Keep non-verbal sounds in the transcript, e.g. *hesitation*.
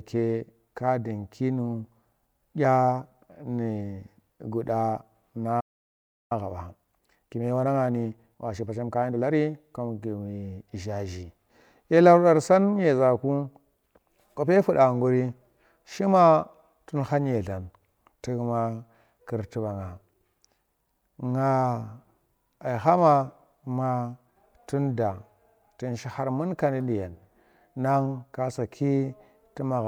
ke a dunki nu kya nu guda na ghaba kume wannang ni wa shipa chem ka shi ndokri kom zunni zhaaji ye landar san nyeezaku kope fuda guri duma tun kha nyedlan tuk ma kurti banga *hesitation* nga kha ma tun da tun shi khar munkandi nuyen nang ka sa ki tu